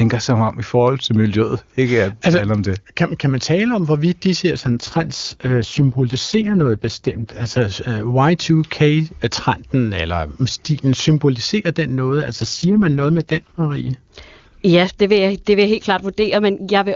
tænker som om i forhold til miljøet. Ikke at altså, tale om det. Kan, kan man tale om, hvorvidt de her sådan, trends øh, symboliserer noget bestemt? Altså øh, Y2K-trenden øh, eller stilen, symboliserer den noget? Altså siger man noget med den, Marie? Ja, det vil, jeg, det vil jeg helt klart vurdere, men jeg vil